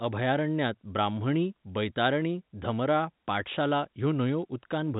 अभयारण्यांत ब्राह्मणी, बैतारणी, धमरा, पाठशाला ह्यो न्हंयो उदकान